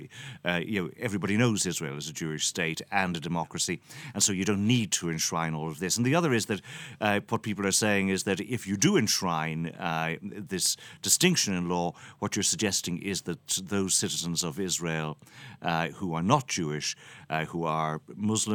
Uh, you know, everybody knows Israel is a Jewish state and a democracy, and so you don't need to enshrine all of this. And the other is that uh, what people are saying is that if you do enshrine uh, this distinction in law, what you're suggesting is that those citizens of Israel who are not Jewish, who are Muslim,